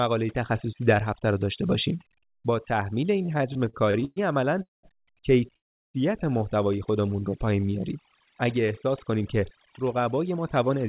مقاله تخصصی در هفته رو داشته باشیم با تحمیل این حجم کاری عملا کیفیت محتوای خودمون رو پایین میاریم اگه احساس کنیم که رقبای ما توان